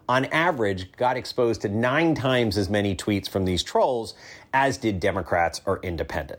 on average, got exposed to nine times as many tweets from these trolls as did Democrats or independents.